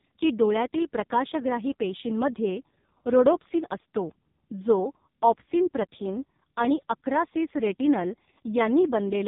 की डोळ्यातील प्रकाशग्राही पेशींमध्ये रोडोप्सिन असतो, जो ऑप्सिन प्रथिन आणि अकरा सिस रेटिनल यांनी बनलेला